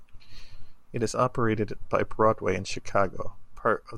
It is operated by Broadway In Chicago, part of